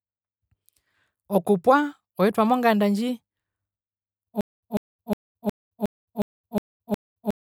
okupwa eotwa monganda ndji